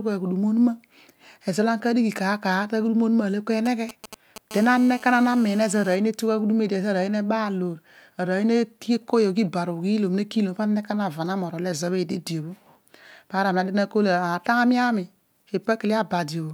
arooy ne kooy iba righiiom pana ko na va na morol ki zo bho eedi idi bho paar obho ami ne dighi na kol kua tami ami epa kehe abadi obho